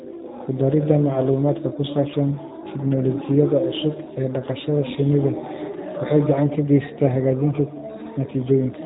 Ku daridda macluumaadka ku saabsan tignoolajiyada cusub ee dhaqashada shinnida waxay gacan ka geysataa hagaajinta natiijooyinka.